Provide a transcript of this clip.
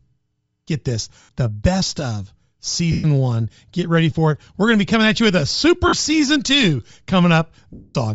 get this, the best of season one. Get ready for it. We're going to be coming at you with a super season two coming up